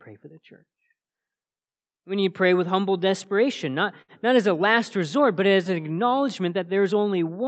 pray for the church. When you pray with humble desperation, not, not as a last resort, but as an acknowledgement that there's only one